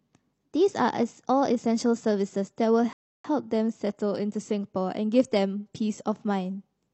these are as all essential services that will help them settle into Singapore and give them peace of mind